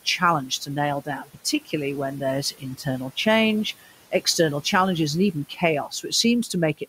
challenge to nail down, particularly when there's internal change, external challenges, and even chaos, which seems to make it